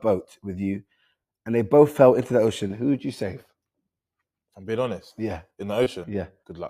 boat with you and they both fell into the ocean, who would you save? I'm being honest. Yeah. In the ocean? Yeah. Good luck,